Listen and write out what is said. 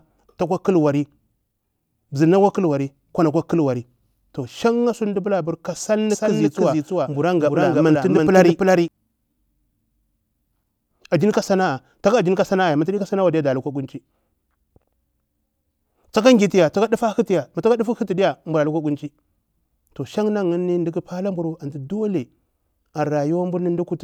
takwa khalwari mzirni akwa khal wari kwani akwa khal wari shansu tu mda pita ka salni khazi tsuwa mburu ghabita mantu mda pita ka salni khazi tsuwa mburu ghabita mantu mda pila taka addini ka sana'a ya, mu taɗi khaka wa diya da lukwa kunci tsaka ghifiya tsaka ɗafa hetyambura luka kunci to shan nayinni mda kha pala mburu ar rayuwar mbur mdaɗa